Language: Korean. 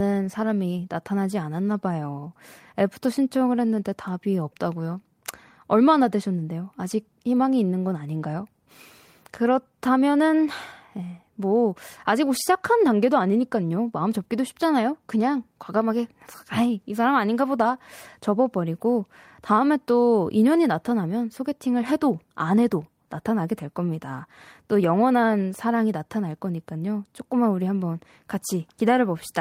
맞는 사람이 나타나지 않았나 봐요. 애프터 신청을 했는데 답이 없다고요? 얼마나 되셨는데요? 아직 희망이 있는 건 아닌가요? 그렇다면은 뭐 아직 뭐 시작한 단계도 아니니까요. 마음 접기도 쉽잖아요. 그냥 과감하게 아이 이 사람 아닌가 보다 접어버리고 다음에 또 인연이 나타나면 소개팅을 해도 안 해도 나타나게 될 겁니다. 또 영원한 사랑이 나타날 거니까요. 조금만 우리 한번 같이 기다려 봅시다.